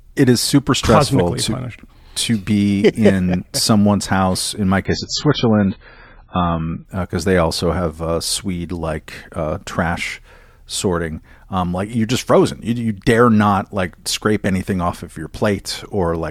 It is super stressful to, to, be in someone's house. In my case, it's Switzerland because um, uh, they also have uh, Swede like uh, trash sorting. Um, like you're just frozen. You, you, dare not like scrape anything off of your plate or like